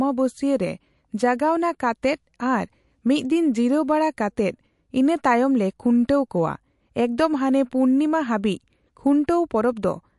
ᱟᱢᱵᱟᱵᱟᱹᱥᱭᱟᱹᱨᱮ ᱡᱟᱜᱟᱣᱱᱟ ᱠᱟᱛᱮᱫ ᱟᱨ ᱢᱤᱫ ᱫᱤᱱ ᱡᱤᱨᱟᱹᱣ ᱵᱟᱲᱟ ᱠᱟᱛᱮᱫ ᱤᱱᱟᱹᱛᱟᱭᱚᱢ ᱞᱮ ᱠᱷᱩᱱᱴᱟᱹᱣ ᱠᱚᱣᱟ ᱾ᱮᱠᱫᱚᱢ ᱦᱟᱱᱮ ᱯᱩᱨᱱᱤᱢᱟ ᱦᱟᱹᱵᱤᱡ ᱠᱷᱩᱱᱴᱟᱹᱣ ᱯᱚᱨᱚᱵᱽ ᱫᱚ